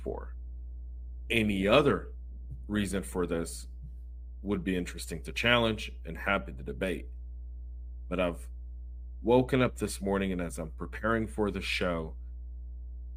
before any other reason for this would be interesting to challenge and happy to debate. But I've woken up this morning and as I'm preparing for the show,